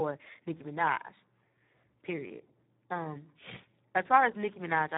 Nicki Minaj. Period. Um, as far as Nicki Minaj, I